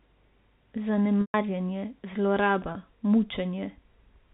Zanemarjanje, zloraba, mučenje.